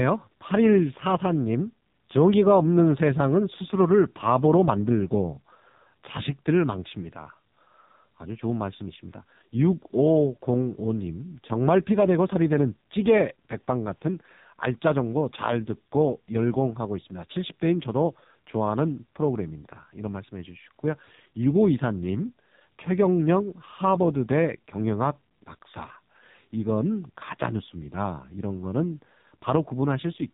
있네요. 8144님, 정의가 없는 세상은 스스로를 바보로 만들고 자식들을 망칩니다. 아주 좋은 말씀이십니다. 6505님, 정말 피가 되고 살이 되는 찌개 백반 같은 알짜 정보 잘 듣고 열공하고 있습니다. 70대인 저도 좋아하는 프로그램입니다. 이런 말씀 해주셨고요. 6524님, 최경령 하버드대 경영학 박사. 이건 가짜뉴스입니다. 이런 거는 바로 구분하실 수